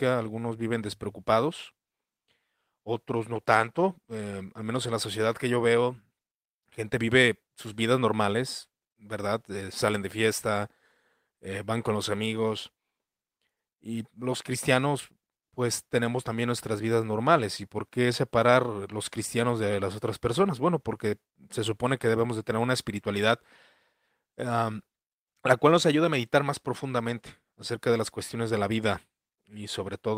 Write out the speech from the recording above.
algunos viven despreocupados, otros no tanto, em, al menos en la sociedad que yo veo, gente vive sus vidas normales, ¿verdad? Eh, salen de fiesta, eh, van con los amigos. Y los cristianos, pues tenemos también nuestras vidas normales. ¿Y por qué separar los cristianos de las otras personas? Bueno, porque se supone que debemos de tener una espiritualidad la cual nos ayuda a meditar más profundamente acerca de las cuestiones de la vida y sobre todo